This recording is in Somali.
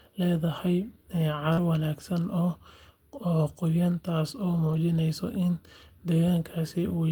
leedahay carro wanaagsan oo qoyan taasoo muujinaysa in deegaankaas uu